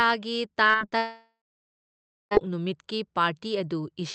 ꯁꯦꯔꯥꯒꯤ ꯇꯥꯡ ꯅꯨꯃꯤꯠꯀꯤ ꯄꯥꯔꯇꯤ ꯑꯗꯨ